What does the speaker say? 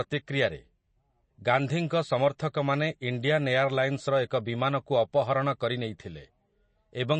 ପ୍ରତିକ୍ରିୟାରେ, ଗାନ୍ଧୀଙ୍କ ସମର୍ଥକମାନେ ଇଣ୍ଡିଆନ୍ ଏୟାରଲାଇନ୍‌ସ୍‌ର ଏକ ବିମାନକୁ ଅପହରଣ କରିନେଇଥିଲେ ଏବଂ